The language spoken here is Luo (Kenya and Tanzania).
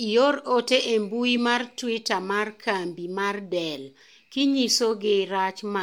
ior ote e mbui mar twita mar kambi mar dell kinyisogi rach